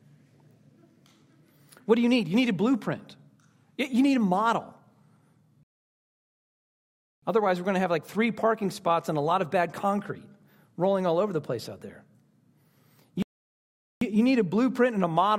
What do you need? You need a blueprint, you need a model. Otherwise, we're going to have like three parking spots and a lot of bad concrete rolling all over the place out there. You, you need a blueprint and a model